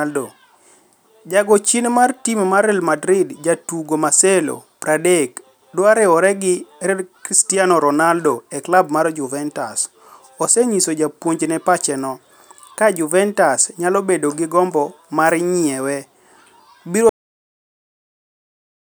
Ronaldo. Jago chien mar tim mar Real Madrid jatugo Marcelo, 30, odwa riwore gi Cristiano Ronaldo e klab mar Juventus, ose nyiso japuonjne pache no: "Kaa (Juventus) nyalo bedo gi gombo mar nyiewe, bro